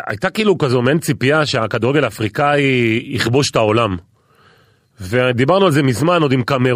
הייתה כאילו כזו מעין ציפייה שהכדורגל האפריקאי יכבוש את העולם. ודיברנו על זה מזמן, עוד עם קמרון